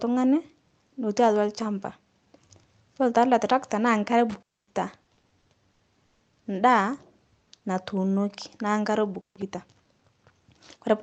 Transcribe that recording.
iltung'ani, lotii atua ilchampa, iyolo taah ele trakta naa inkare indaa natuunoki naa inkare ebukokita ore pee